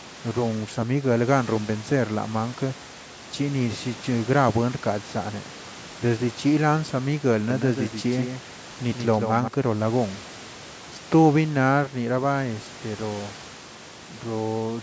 ron san miguelke ron enser lamankeꞌ chini shichugrad rkad sane desde chilan samit guelden desde chil nitlo mank kero lagun, sto binar rinaba estero ro